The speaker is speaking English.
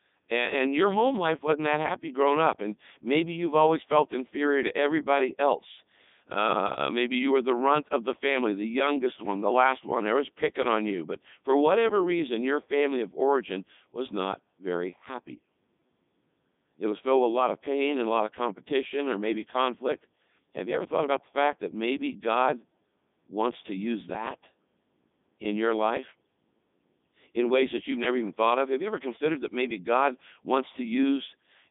And, and your home life wasn't that happy growing up, and maybe you've always felt inferior to everybody else. Uh, maybe you were the runt of the family, the youngest one, the last one. There was picking on you. But for whatever reason, your family of origin was not very happy. It was filled with a lot of pain and a lot of competition or maybe conflict. Have you ever thought about the fact that maybe God wants to use that in your life in ways that you've never even thought of? Have you ever considered that maybe God wants to use